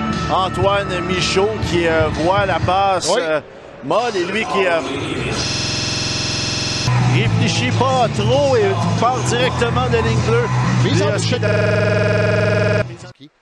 Antoine Michaud qui euh, voit la passe euh, molle et lui qui euh, ne réfléchit pas trop et part directement de ligne bleue. Mise en touche légale. oui.